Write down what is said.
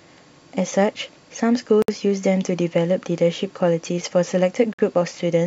as such some schools use them to develop leadership qualities for selected groups of students